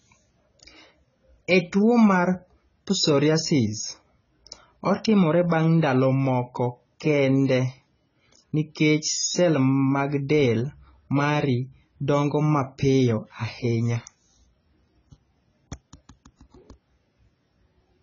E tuwo mar psoriasis, otimore bang� ndalo moko kende nikech sel mag del mari dongo mapiyo ahinya.